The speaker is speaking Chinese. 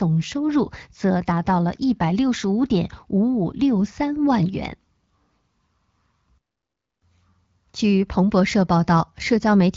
总收入则达到了一百六十五点五五六三万元。据彭博社报道，社交媒体